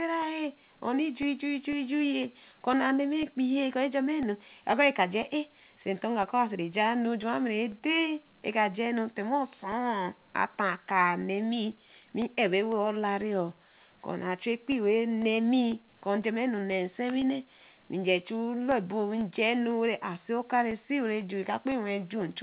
sarah owii ju-ju-h okune anemi ɛkpii kɔ ra-jama we ka kɔ nga ja a se-ntor nga kɔ asi si jama enju juu me ri ɛde tema oso-a towel aka neme kɔ be ɛbo-wii olari kɔne achu ɛkpii we nema kɔ njame ɛnu nee se-winee we ga chu lobo wel janu wera si oka, we ri ka kpewe ju chu